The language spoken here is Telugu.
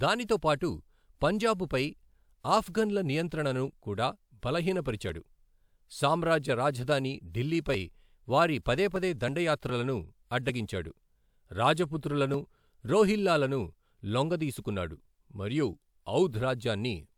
దానితో పాటు, పంజాబుపై ఆఫ్ఘన్ల నియంత్రణను కూడా బలహీనపరిచాడు, సామ్రాజ్య రాజధాని ఢిల్లీపై వారి పదేపదే దండయాత్రలను అడ్డగించాడు, రాజపుత్రులను, రోహిల్లాలను లొంగదీసుకున్నాడు మరియు ఔధ్ రాజ్యాన్ని